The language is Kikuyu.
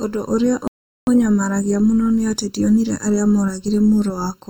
Ũndũ ũrĩa ũnyamaragia mũno nĩ atĩ ndionire arĩa mooragire mũrũ wakwa.